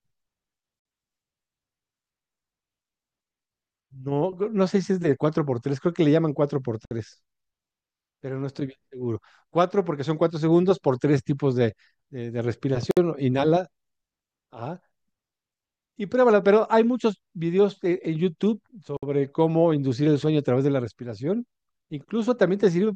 No, no sé si es de cuatro por tres, creo que le llaman cuatro por tres, pero no estoy bien seguro. Cuatro porque son cuatro segundos por tres tipos de, de- de respiración. Inhala, ajá, y pruébala, pero hay muchos videos e- en YouTube sobre cómo inducir el sueño a través de la respiración. Incluso también te sirve